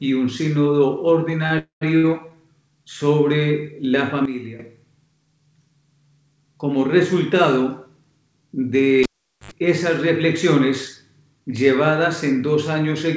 y un sínodo ordinario sobre la familia. Como resultado de esas reflexiones llevadas en dos años